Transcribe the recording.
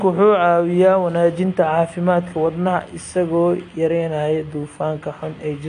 wuxuu caawiyaa wanaajinta caafimaadka wadnaha isagoo yareynaya dufanka xun ee